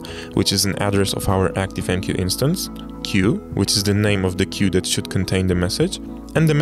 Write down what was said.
which is an address of our ActiveMQ instance, queue, which is the name of the queue that should contain the message, and the